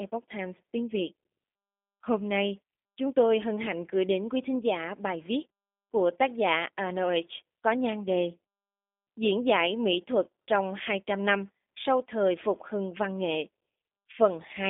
Epoch Times tiếng Việt. Hôm nay, chúng tôi hân hạnh gửi đến quý thính giả bài viết của tác giả Arnold có nhan đề Diễn giải mỹ thuật trong 200 năm sau thời phục hưng văn nghệ. Phần 2